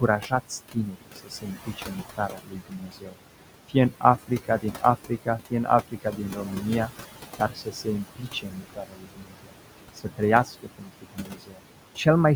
încurajați tinerii să se implice în lucrarea lui Dumnezeu, fie în Africa, din Africa, fie în Africa, din România, dar să se implice în lucrarea lui Dumnezeu, să trăiască pentru Dumnezeu. Cel mai